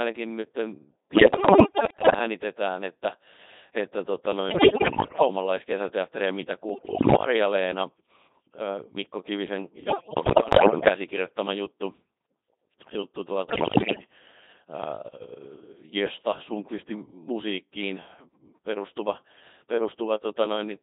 ainakin nyt tieto, kun tätä äänitetään, että, että tota noin, niin raumalais kesäteatteria, mitä kuuluu Marjaleena Mikko Kivisen ja Otto Kanervan käsikirjoittama juttu, juttu tuota noin, niin, josta Sunkvistin musiikkiin perustuva, perustuva tota noin, niin